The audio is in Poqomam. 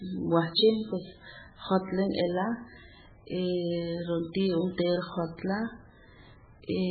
wahchin pues jotla n'iila eh ro'ntii onteera jotla